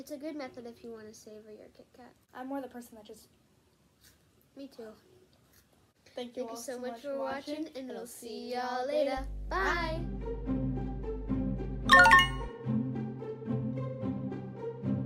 it's a good method if you want to savor your Kit Kat. I'm more the person that just. Me too. Thank you, Thank you so, much, much for watching, watching, and we'll see y'all later. Bye. Bye.